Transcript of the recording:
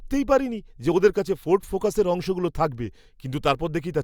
ভাবতেই পারিনি যে ওদের কাছে ফোর্ড ফোকাসের অংশগুলো থাকবে কিন্তু তারপর দেখি তা